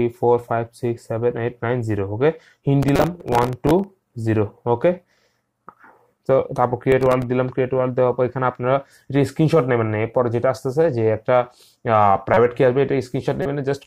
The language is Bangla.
four five six seven eight nine zero okay hint দিলাম ওয়ান টু জিরো ওকে তো তারপর ক্রিয়েট ওয়ার্ল্ড দিলাম ক্রিয়েট ওয়ার্ল্ড দেওয়ার পর এখানে আপনারা এটা স্ক্রিনশট নেবেন না এরপর যেটা আসতেছে যে একটা প্রাইভেট কি আসবে এটা স্ক্রিনশট নেবেন না জাস্ট